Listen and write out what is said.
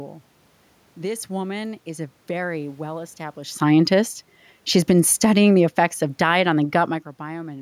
School. This woman is a very well established scientist. She's been studying the effects of diet on the gut microbiome and